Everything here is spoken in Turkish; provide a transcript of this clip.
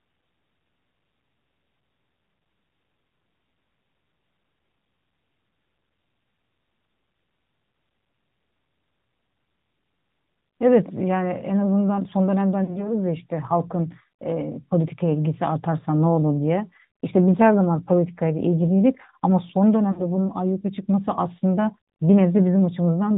Evet yani en azından son dönemde hani diyoruz ya işte halkın e, politikaya ilgisi artarsa ne olur diye. İşte biz her zaman politikayla ilgiliydik ama son dönemde bunun ayyuka çıkması aslında bir nebze bizim açımızdan